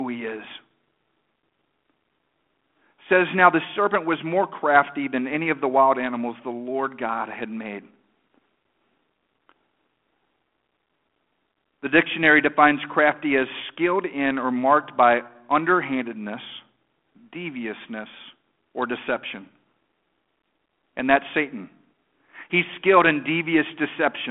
he is. It says, Now the serpent was more crafty than any of the wild animals the Lord God had made. The dictionary defines crafty as skilled in or marked by underhandedness, deviousness, or deception. And that's Satan. He's skilled in devious deception.